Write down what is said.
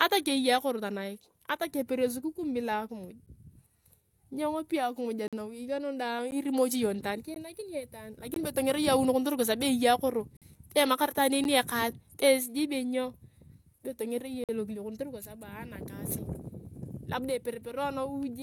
ata keya akoro tanaik ata kaperio siku kumi bila akimuj, nyengapi akimuj anavyei kanu kadang irimo cha iyong nitaan kinakini iyong itaan. lakini be tonger iyong awi nakon kotere kwa sabu be eyei akoro, be emakar itaan en ekaas be sijui be nyo, be tonger iyong lokiliokon kotere kwa sabua ana kasi, labda eberepere anawi